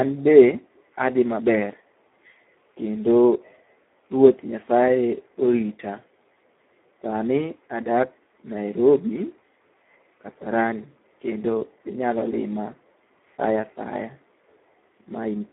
An be adhi maber kendo ruoth Nyasaye orita. Sani adak Nairobi Kasarani kendo inyalo lima sa asaya ma in